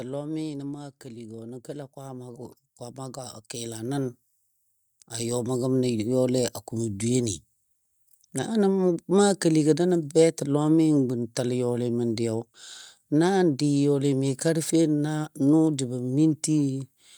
betəlomi nən maa kəligo nə kəla kwaamago, kwaamago a kɨla nən a yɔmə gəm nə yɔle a kumo dwɨyeni. Na nə maa kəligo nəno betəlɔmi n gun təl yɔli məndiyo, nan dɨ yɔli mi karfe nʊ jəbo minti